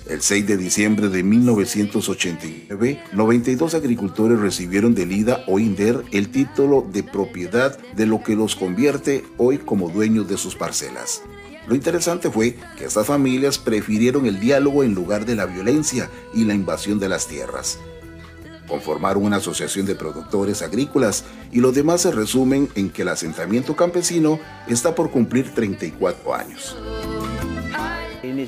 6 de diciembre de 1989, 92 agricultores recibieron del IDA o INDER el título de propiedad de lo que los convierte hoy como dueños de sus parcelas. Lo interesante fue que estas familias prefirieron el diálogo en lugar de la violencia y la invasión de las tierras. Conformaron una asociación de productores agrícolas y los demás se resumen en que el asentamiento campesino está por cumplir 34 años. Iniciamos